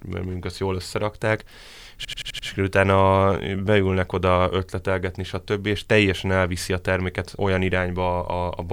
mert mondjuk azt jól összerakták, és utána beülnek oda ötletelgetni, többi és teljesen elviszi a terméket olyan irányba a, a